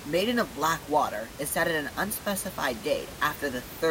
"Maiden of Black Water" is set at an unspecified date after the third